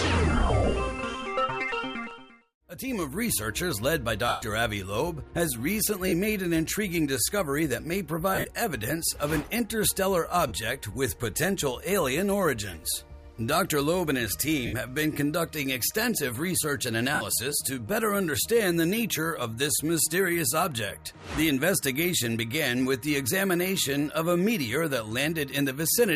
team of researchers led by Dr. Avi Loeb has recently made an intriguing discovery that may provide evidence of an interstellar object with potential alien origins. Dr. Loeb and his team have been conducting extensive research and analysis to better understand the nature of this mysterious object. The investigation began with the examination of a meteor that landed in the vicinity